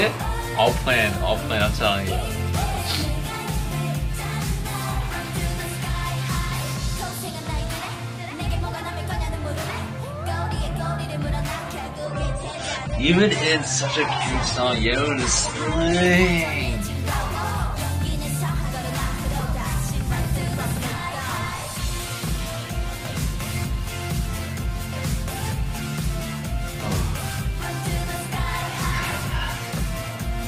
yeah. All plan, all plan. I'm telling you. Even in such a cute song, Yoda is slaying.